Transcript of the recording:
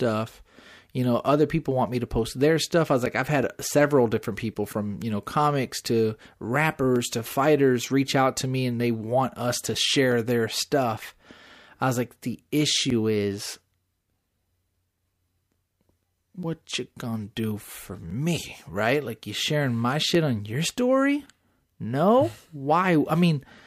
stuff, you know, other people want me to post their stuff. I was like, I've had several different people from, you know, comics to rappers to fighters reach out to me and they want us to share their stuff. I was like, the issue is what you gonna do for me, right? Like you sharing my shit on your story? No? Why? I mean,